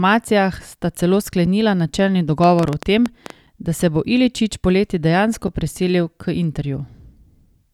informacijah sta celo sklenila načelni dogovor o tem, da se bo Iličić poleti dejansko preselil k Interju.